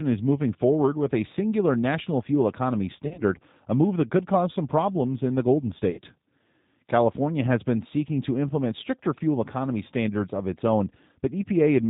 is moving forward with a singular national fuel economy standard, a move that could cause some problems in the Golden State. California has been seeking to implement stricter fuel economy standards of its own, but EPA